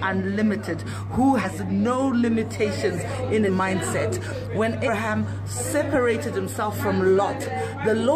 unlimited, who has no limitations in mindset. When Abraham separated himself from Lot, the Lord